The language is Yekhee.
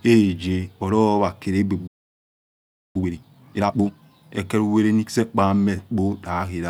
eyei horlahorwakilegbegbuwe le helapo ekeluwalenikpamie